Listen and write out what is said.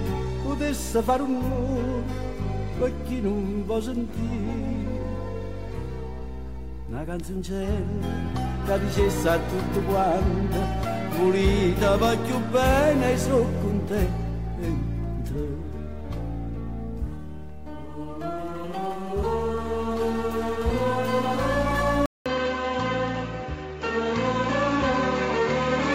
Potesse fare un muro per chi non può sentire una canzoncella che dicesse a tutto quanto pulita va più bene e sono contento